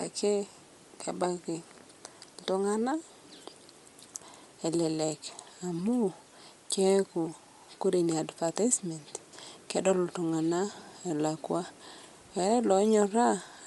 tankarakee kebakii ltung'ana elelek amu keaku kore inia advertisement kedol ltung'ana elakwa eatai lonyoraa